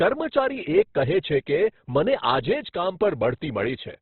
કર્મચારી એક કહે છે કે, મને આજે જ કામ પર બઢતી મળી છે.